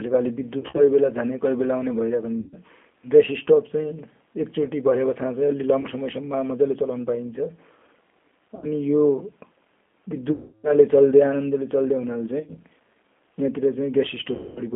लेखा ले बिधुत कै बेला झाने कै बेला आउन्या भैराखन्छ​। ग्यास स्टोभ चाइ एक चोटी भर्या पछा चाइ एक लामो समय सम्मा मजाले चलाउनु सकन्छ। यो बिधुत ले चल्दया हुनाले चै ग्यास स्टोभ बडी